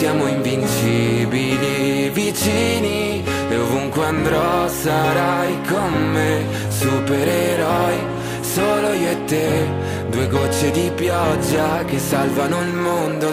siamo invincibili vicini E ovunque andrò sarai con me Supereroi, solo io e te Due gocce di pioggia che salvano il mondo